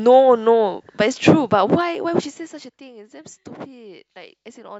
no no but it's true but why why she say such a thing it's damn stupid like as in